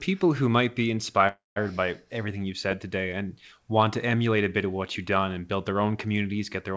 people who might be inspired by everything you've said today and want to emulate a bit of what you've done and build their own communities get their